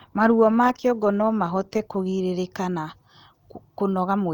Maruo ma kĩongo nomahote kugiririka na kũnogora